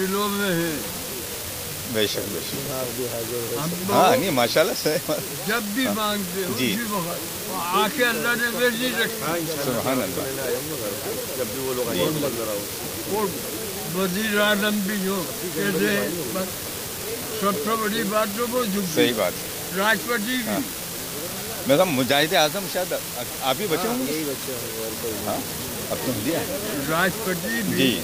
दिलों में है बेशक बेशक हाँ नहीं माशाल्लाह से जब भी हाँ, मांगते जी आंखें अल्लाह ने वैसी रखी हाँ, सुभान अल्लाह जब भी वो लोग और वजीर आलम भी जो कैसे सबसे बड़ी बात तो वो झुक सही बात राष्ट्रपति भी हाँ। मैं साहब मुजाहिद आजम शायद आप ही बचे हाँ, होंगे यही बचे होंगे हाँ अब तुम तो दिया राष्ट्रपति जी